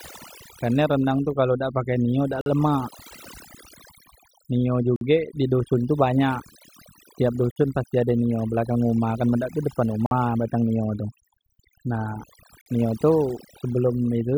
karne rendang tu kalu dak pake nio dak lemak, nio juge di duson tu banyak setiap duson pasti ade nio belakang umah kan men dak tu depan umah batang nio tu nah nio tu sebelum itu